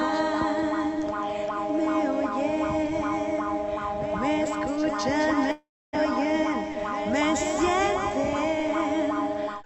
me oyen, me escuchan, me oyen, me